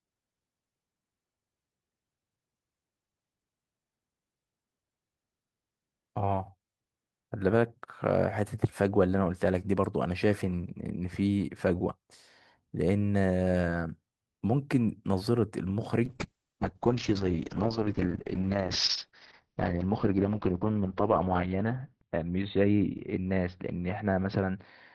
اه خلي بالك آه، حتة الفجوة اللي انا قلتها لك دي برضو انا شايف ان ان في فجوة لان آه، ممكن نظرة المخرج ما تكونش زي نظرة ال- الناس يعني المخرج ده ممكن يكون من طبقة معينة آه، مش زي الناس لان احنا مثلا